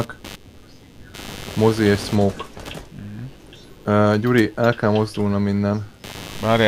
Mozi és Smoke. Uh, Gyuri, el kell mozdulnom minden. Várjál.